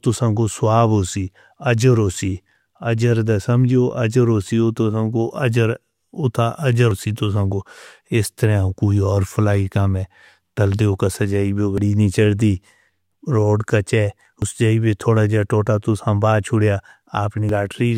اس سانگوں سواں اسی۔ اجر اسی، اجر دا سمجھو، اجر اسی، سانگوں اجر۔ اس سانگوں، اس تے نیاں کوئی ہور فلاح دا کم اے۔ تلدے دا سا جائی بیاہ دی نہیں چردی، روڈ دا چھیڑا، اس جائی بیاہ توں ٹُٹا۔ تو سامݨے چھوڑیا، اپݨی گلا تے